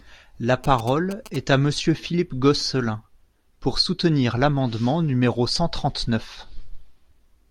La parole est à Monsieur Philippe Gosselin, pour soutenir l’amendement numéro cent trente-neuf.